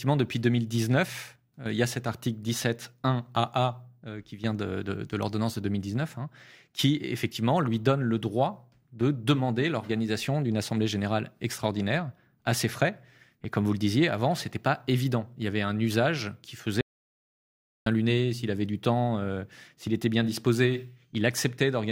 depuis 2019, euh, il y a cet article 17.1 AA euh, qui vient de, l'ordonnance de 2019, hein, qui effectivement lui donne le droit de demander l'organisation d'une assemblée générale extraordinaire à ses frais. Et comme vous le disiez, avant, c'était pas évident. Il y avait un usage qui faisait luné, s'il avait du temps, s'il était bien disposé, il acceptait